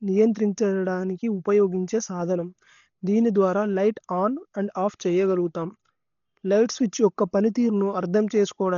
നിയേന് ത്രിന്ശദനാന് ഏഖി ഉപയോഗിന്ഛേ സധനമ്। ധിന് ഇദ്വര light on and off ഛയഗലുതമ്। Light സ്വിത്ഛ് യുക്ക പനിതിര്നോ അര്ധമ് ഛേസ്കോദന്